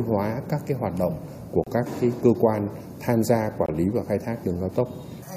hóa các cái hoạt động của các cái cơ quan tham gia quản lý và khai thác đường cao tốc.